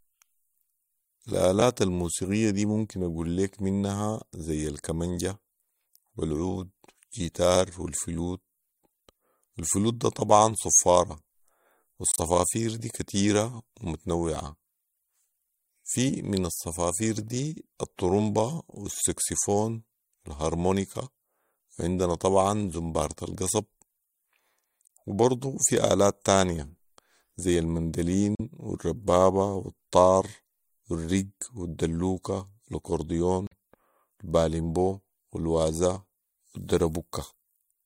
الآلات الموسيقية دي ممكن اقول ليك منها ذي الكمنجه و العود والجيتار والفلوت والفلوت ده طبعا صفارة والصفافير دي كتيره ومتنوعه في من الصفافير دي الطرمبه والساكسفون والهارمونيكا وعندنا طبعا زمبارة القصب وبرضو في آلات تانيه ذي المندلين والربابه و الطار و الرق والدلوكه والأكورديون والبالمبو والوازا والدربكه